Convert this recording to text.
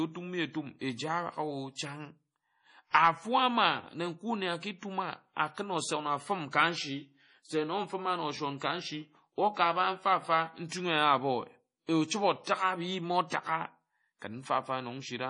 otum ye etum nji abāk oh chan afu ama nne nku nne aki tuma akún oshon a fim ka nshi se nno mfim ano oshón ka nshi okába mfa-mfa ntun eya aboe ye ochibe otak abhi ma otāk abhi ma otāk a ken mfa-mfa nnon nshira